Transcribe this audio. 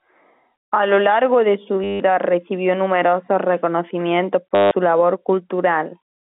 A lo largo de su vida recibió numerosos reconocimientos por su labor cultural.